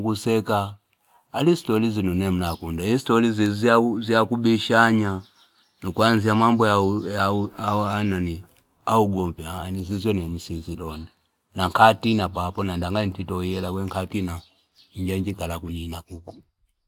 mkuseka uliistori zino nemwi nakunda lakini istori lelo istori zizi zya kubadilishanya nukwanzya mambo au- au a nani augomvi nemwi zizyo isinzilonda nanda ngali inititoaihela kwene inkatina papo nanada ngali intitia ihela kwene inkatina injainjikala kuni na kuku